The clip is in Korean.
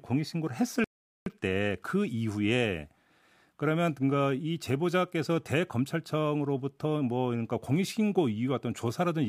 공익 신고를 했을 때 그 이후에 그러면 뭔가 이 제보자께서 대검찰청으로부터 뭐 그러니까 공익 신고 이후 어떤 조사라든지